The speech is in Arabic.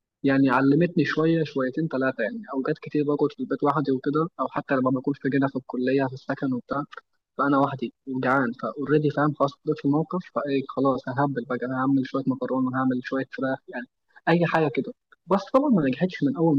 يعني علمتني شويه شويتين ثلاثه يعني اوقات كتير بقعد في البيت لوحدي وكده او حتى لما بكون في جنة في الكليه في السكن وبتاع فانا وحدي وجعان فاوريدي فاهم خلاص اتحطيت في الموقف فايه خلاص ههبل بقى انا هعمل شويه مكرونه هعمل شويه فراخ يعني اي حاجه كده بس طبعا ما نجحتش من اول